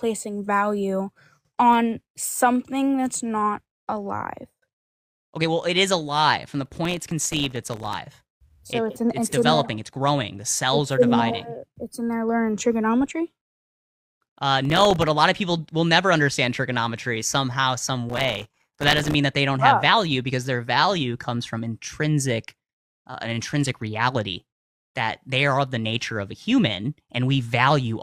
placing value on something that's not alive Okay, well, it is alive. From the point it's conceived, it's alive. So it, it's, an, it's, it's developing. Their, it's growing. The cells are dividing. Their, it's in there learning trigonometry. Uh, no, but a lot of people will never understand trigonometry somehow, some way. But that doesn't mean that they don't have oh. value because their value comes from intrinsic, uh, an intrinsic reality that they are of the nature of a human, and we value